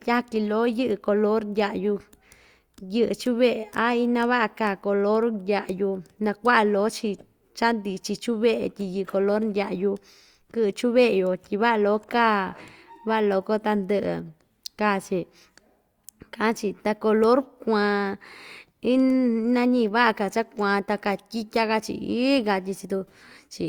tyaki loko yɨꞌɨ color ndyaꞌyu yɨꞌɨ chuveꞌe aa ina vaꞌa kaa color ndyaꞌyu nakuaꞌa loko‑chi cha ndichin chuveꞌe tyi yɨꞌɨ colo ndyaꞌyu kɨꞌɨ chuveꞌe‑yo tyi vaꞌa loko kaa vaꞌa loko tandɨꞌɨ kaa‑chi kaꞌan‑chi ta color kuaan iiin ina‑ñi vaꞌa kaa cha kuan ta kaa tyitya kaa‑chi iii katyi‑chi tuu chi